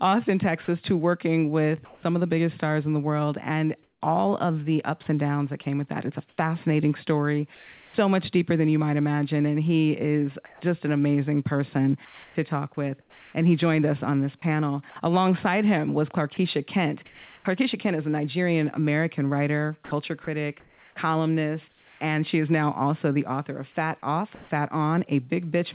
Austin, Texas, to working with some of the biggest stars in the world and all of the ups and downs that came with that. It's a fascinating story, so much deeper than you might imagine. And he is just an amazing person to talk with. And he joined us on this panel. Alongside him was Clarkisha Kent. Clarkisha Kent is a Nigerian American writer, culture critic, columnist, and she is now also the author of Fat Off, Fat On, a Big Bitch